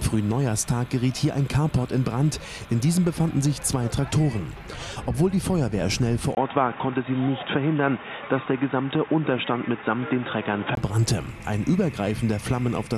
frühen Neujahrstag geriet hier ein Carport in Brand. In diesem befanden sich zwei Traktoren. Obwohl die Feuerwehr schnell vor Ort war, konnte sie nicht verhindern, dass der gesamte Unterstand mitsamt den Treckern verbrannte. Ein Übergreifen der Flammen auf das